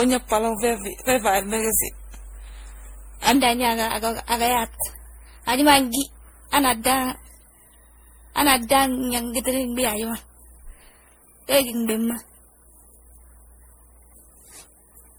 unyaa boloŋ fee fa ammegesi. Hande anyaa aga yaat, haji ma angí han dan ngitini gbii haji ma, wee gí nɓab ma.